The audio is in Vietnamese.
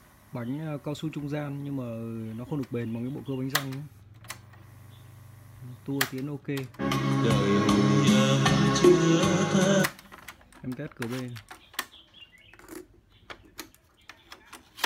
bánh ờ, cao su trung gian nhưng mà nó không được bền bằng cái bộ cưa bánh răng nữa. tua tiếng ok em test cửa B